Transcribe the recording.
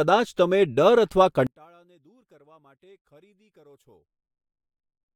કદાચ તમે ડર અથવા કંટાળાને દૂર કરવા માટે ખરીદી કરો છો.